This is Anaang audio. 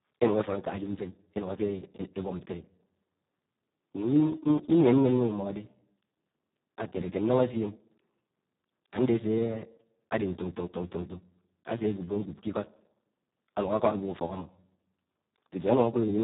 eyun eforo̱ éká agọp ntén enun ekebo̱p ntele Inúen nwen núng mmọɗe akeleke nnûṉg essien, ande asé ade ntok, ñtak, ntok, ase agúbó ngúp ke ikod anv́ṉg akúd awọ ke imìbọp